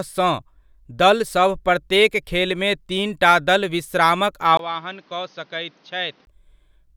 दलसभ प्रत्येक खेलमे तीनटा दल विश्रामक आह्वान कऽ सकैत छथि